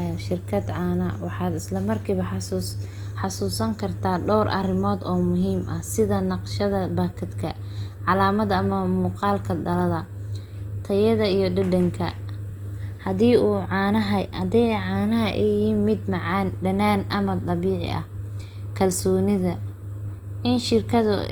shirkad caana waxaa jira door arimod oo muhiim ah sida nashqada iyo macaanka canaha in shirkada